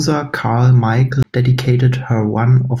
Karl Michael dedicated her one of